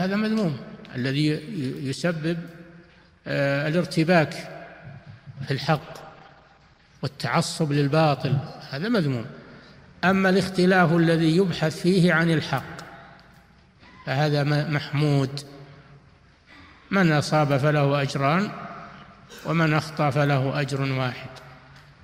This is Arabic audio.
هذا مذموم الذي يسبب آه، الارتباك في الحق والتعصب للباطل هذا مذموم أما الاختلاف الذي يبحث فيه عن الحق فهذا محمود من أصاب فله أجران ومن أخطأ فله أجر واحد